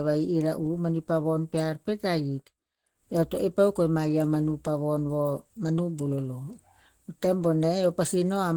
va'i era'u mani pa von pear pet ahik. Eo to ep akuk ma yia manu pa von vo, manu bulolo. Tem boneh eo pasi no'ama